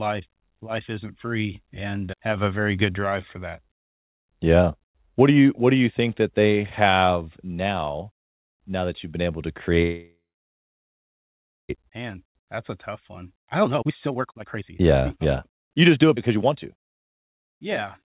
life, life isn't free and have a very good drive for that. Yeah. What do you, what do you think that they have now, now that you've been able to create Man, that's a tough one. I don't know. We still work like crazy. Yeah. Yeah. You just do it because you want to. Yeah,